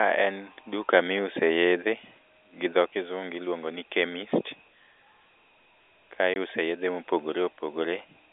en duka miuse yedhe, gi dho kisungu iluongo ni chemist. Ka iuse yedhe mopogore opogore.